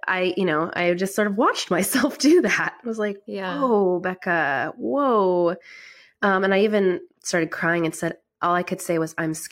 I, you know, I just sort of watched myself do that. I was like, yeah. whoa, Becca, whoa. Um, and I even started crying and said, all I could say was, I'm